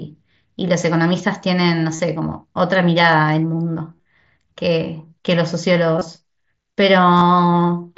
y los economistas tienen, no sé, como otra mirada del mundo que, que los sociólogos. Pero,